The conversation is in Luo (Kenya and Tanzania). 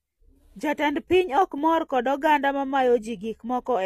Jatend piny ok mor kod oganda mamayo jii gik moko